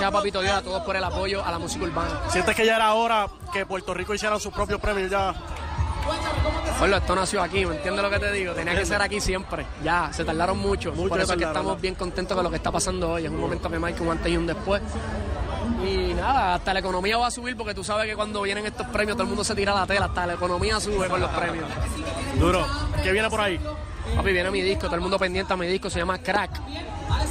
a Papito Dios, a todos por el apoyo a la música urbana. ¿Sientes que ya era hora que Puerto Rico hiciera sus propios premios ya? Bueno, esto nació aquí, ¿me entiendes lo que te digo? Tenía que ser aquí siempre. Ya, se tardaron mucho. por eso que estamos bien contentos con lo que está pasando hoy. Es un momento que marca un antes y un después. Y nada, hasta la economía va a subir porque tú sabes que cuando vienen estos premios todo el mundo se tira la tela, hasta la economía sube con los premios. Duro, ¿qué viene por ahí? Papi, viene mi disco, todo el mundo pendiente a mi disco, se llama Crack.